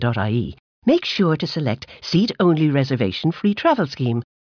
make sure to select Seat Only Reservation Free Travel Scheme